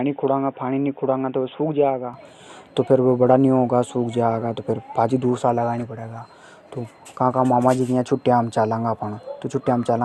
दन में आंगा।